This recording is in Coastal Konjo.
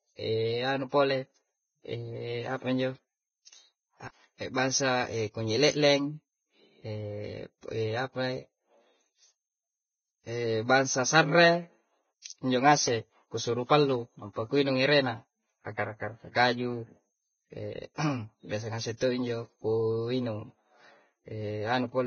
anu pole apa injo, bassa konje le'leng apa bassa sa'rre. Injo ngase ku suru pallu, ampaka kuinu nurena, akara kaju besse angaseng ton ji' pooinu anu